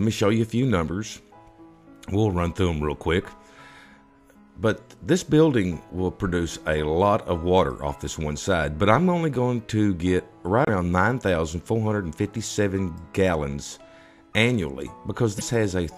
me show you a few numbers. We'll run through them real quick. But this building will produce a lot of water off this one side. But I'm only going to get right around 9,457 gallons annually because this has a